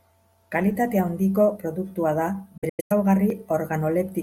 Kalitate handiko produktua da bere ezaugarri organoleptikoengatik.